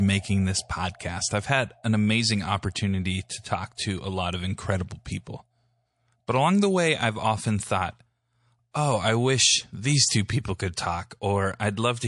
making this podcast, I've had an amazing opportunity to talk to a lot of incredible people. But along the way, I've often thought, oh, I wish these two people could talk, or I'd love to